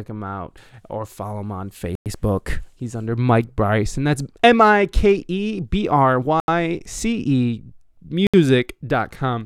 him out or follow him on Facebook. He's under Mike Bryce, and that's M I K E B R Y C E music.com.